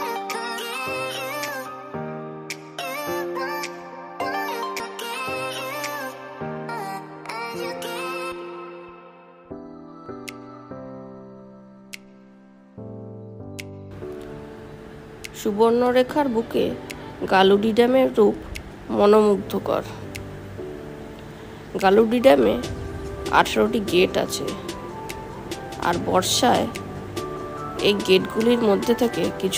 সুবর্ণরেখার বুকে গালুডি ড্যামের রূপ মনোমুগ্ধকর গালুডি ড্যামে আঠেরোটি গেট আছে আর বর্ষায় এই গেটগুলির মধ্যে থেকে কিছু